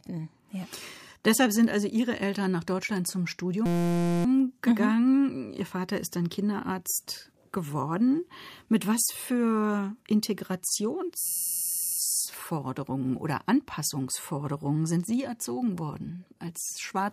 Ja. Deshalb sind also Ihre Eltern nach Deutschland zum Studium mhm. gegangen. Mhm. Ihr Vater ist dann Kinderarzt geworden. Mit was für Integrationsforderungen oder Anpassungsforderungen sind Sie erzogen worden als schwarzes